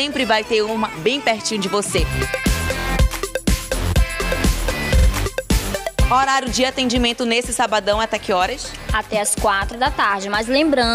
sempre vai ter uma bem pertinho de você. Horário de atendimento nesse sabadão até que horas? Até as quatro da tarde, mas lembrando